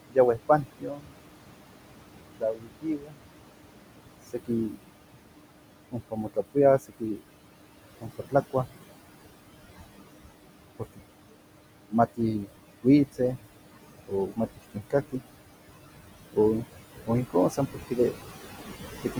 yahui pantion tlahuitihue seki ompa mo tlapuia seki ompa tlakua porque mati huitze oc mati kin kaki o inkon san porque de kin